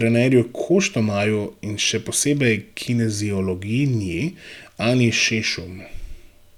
trenerju Koštomaju in še posebej kineziologinji Anji Šešum.